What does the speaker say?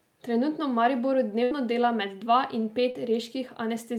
Trenutno v Mariboru dnevno dela med dva in pet reških